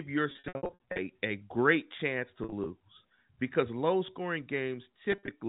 yourself a, a great chance to lose because low scoring games typically